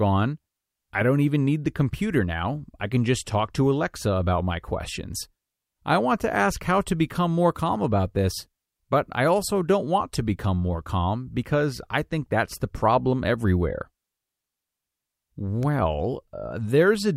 gone. I don't even need the computer now. I can just talk to Alexa about my questions. I want to ask how to become more calm about this, but I also don't want to become more calm because I think that's the problem everywhere. Well, uh, there's a